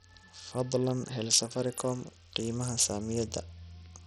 fadlan hel Safaricom qiimaha saamiyada